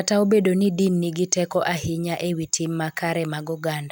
Kata obedo ni din nigi teko ahinya e wi tim makare mag oganda.